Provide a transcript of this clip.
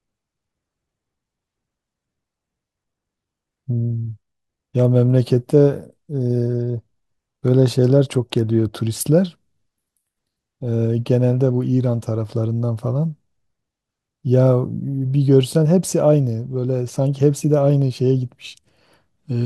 Hmm. Ya memlekette e, böyle şeyler çok geliyor turistler. E, genelde bu İran taraflarından falan. Ya bir görsen hepsi aynı. Böyle sanki hepsi de aynı şeye gitmiş. Ee,